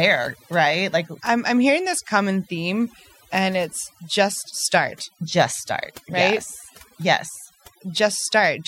there right like I'm I'm hearing this common theme and it's just start. Just start. Right? Yes. Yes. Just start.